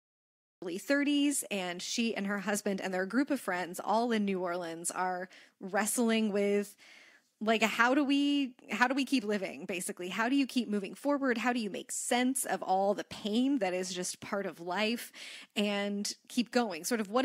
her early 30s and she and her husband and their group of friends all in new orleans are wrestling with like how do we how do we keep living basically how do you keep moving forward how do you make sense of all the pain that is just part of life and keep going sort of what